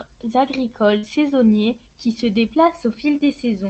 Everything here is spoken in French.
agricoles saisonniers qui se déplacent au fil des saisons.